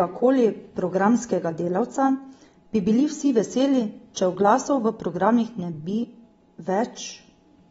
kateregakoli programskega delavca, bi bili vsi veseli, če oglasov v programih ne bi več ...